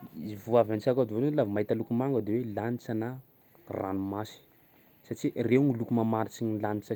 I- vo avy an-tsaiko ato voalohany laha vao mahita loko manga de hoe lanitra na ranomasy satsia reo ny loko mamaritsy ny lanitsa